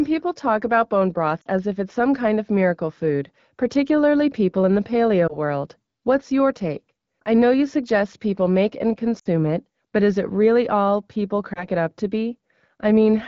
people talk about bone broth as if it's some kind of miracle food, particularly people in the paleo world. What's your take? I know you suggest people make and consume it, but is it really all people crack it up to be? I mean, how